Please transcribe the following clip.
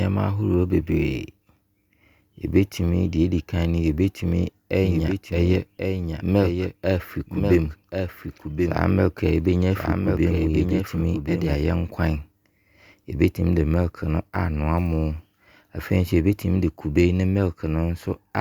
nneɛma ahoroɔ bebree. Yɛbɛtumi, deɛ ɛdi kan no, yɛbɛtumi anya milk afiri kube mu. Saa milk a yɛbɛnya afiri kube mu no yɛbɛtumi ɛde ayɛ nkwan. Yɛbɛtumi de milk no anoa mmo. Afei nso yɛbɛtumi de kube ne milk no nso,